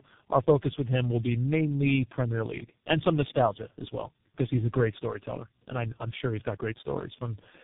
our focus with him will be mainly Premier League and some nostalgia as well because he's a great storyteller, and I, am sure he's got great stories from